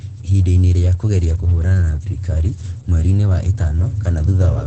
Ihinda-inĩ rĩa kũgeria kũhũrana na thirikari mweri-inĩ wa ĩtano kana thutha